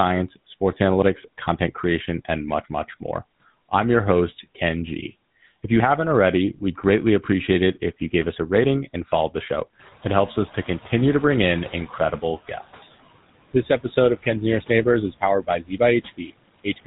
science, sports analytics, content creation, and much, much more. I'm your host, Ken Jee. If you haven't already, we'd greatly appreciate it if you gave us a rating and followed the show. It helps us to continue to bring in incredible guests. This episode of Ken's Nearest Neighbors is powered by Z by HP. HP's